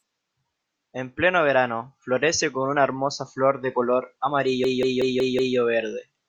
En pleno verano florece con una hermosa flor de color amarillo-verde.